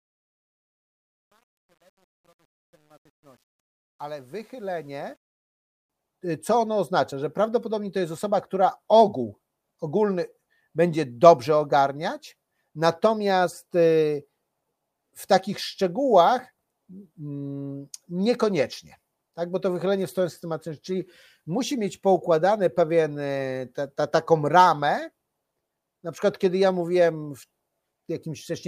której tutaj mówimy, ma wychylenie w stronę systematyczności, ale wychylenie, y, co ono oznacza? Że prawdopodobnie to jest osoba, która ogół, ogólny będzie dobrze ogarniać, natomiast y, w takich szczegółach mm, niekoniecznie tak? bo to wychylenie w stronę systematyczną, czyli musi mieć poukładane pewien, e, ta, ta, taką ramę. Na przykład, kiedy ja mówiłem w jakimś